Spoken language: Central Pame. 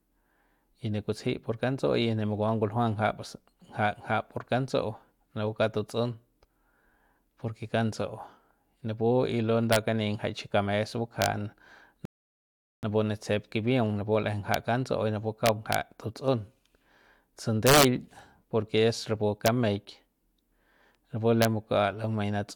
y ne kutsujei por kantsuꞌu y ne makua nguljua ngja pus ngja ngja por kantsuꞌu napu kauk tutsꞌun porke kantsuꞌu napu y lo nda kani jai chi kames bukja napu ne tejep kibiung napu leꞌje ngja kantsuꞌu y napu kauk ngja tutsꞌun tsundeil porke es rapu kameik napu lembe kua lumei natsꞌun